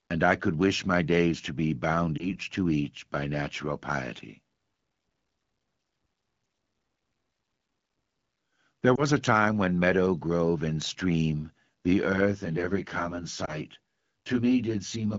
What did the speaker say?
and I could wish my days to be bound each to each by natural piety. There was a time when meadow, grove, and stream, the earth and every common sight, to me did seem